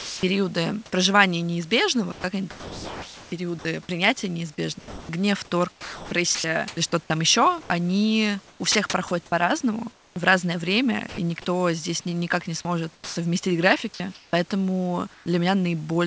эти периоды проживания неизбежного, как они там называются, эти периоды принятия неизбежного, гнев, торг, депрессия или что-то там еще, они у всех проходят по-разному в разное время, и никто здесь ни, никак не сможет совместить графики. Поэтому для меня наибольшая,